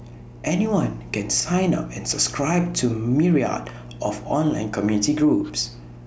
anyone can sign up and subscribe to myriad of online community groups